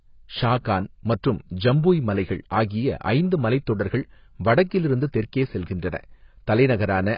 ஷாகான் மற்றும் ஜம்புய் மலைகள் ஆகிய ஐந்து மலைத்தொடர்கள் வடக்கிலிருந்து தெற்கே செல்கின்றன, தலைநகரான